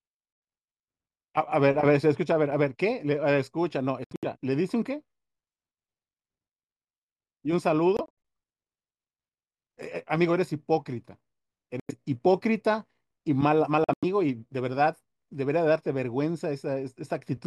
A, a ver, a ver, se escucha, a ver, a ver, ¿qué? Le- a ver, escucha, no, escucha, ¿le dice un qué? ¿Y un saludo? Eh, eh, amigo, eres hipócrita. Eres hipócrita y mal, mal amigo y de verdad debería darte vergüenza esa, es- esa actitud.